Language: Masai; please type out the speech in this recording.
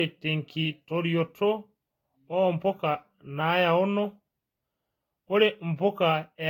tenkitorioto oo mpuka naayaono, ore mpuka e